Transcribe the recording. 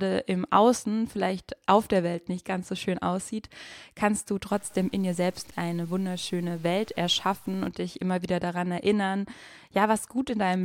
im Außen, vielleicht auf der Welt nicht ganz so schön aussieht, kannst du trotzdem in dir selbst eine wunderschöne Welt erschaffen und dich immer wieder daran erinnern, ja, was gut in deinem